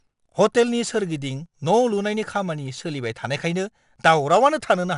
हटेलनि सोरगिदिं न'लुनायनि खामानि सोलिबाय थानायखायनो दावरावआनो थानोनो